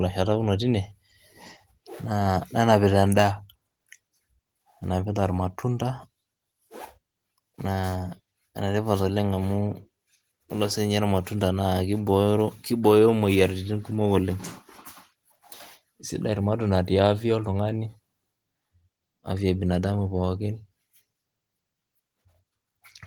lashetak lotii inie naa nenapita endaa, enapita lmatunda naa enetipat oleng amuu iyolo sii ninye lmatunda naa keibooyo imoyiarritin kumok oleng, sidai lmatunda te afya oltungani afya ebinadamu pookin